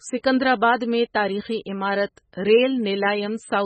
سکندرآباد میں تاریخی عمارت ریل نیلائم ساؤتھ